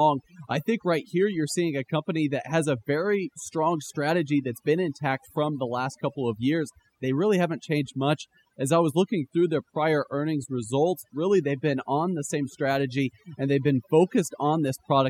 long. I think right here you're seeing a company that has a very strong strategy that's been intact from the last couple of years. They really haven't changed much. As I was looking through their prior earnings results, really they've been on the same strategy and they've been focused on this product